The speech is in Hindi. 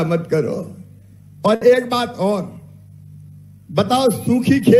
मत करो और एक बात और बताओ सूखी